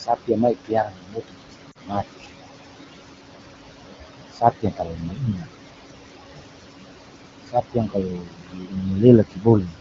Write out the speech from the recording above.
sapia mai piara maimoton sian stengamati, sapi yang talalu ma'ina, sapi yang kalo loiinia lela ki bole